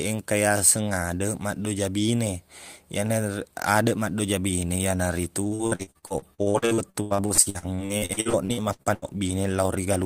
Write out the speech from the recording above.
e engka iyaseng adeq maddoja bine iyanar- adeq maddoja bine iyanaritu rekko pole wettu pabbosiangnge eloqniq mappanoq bine lao ri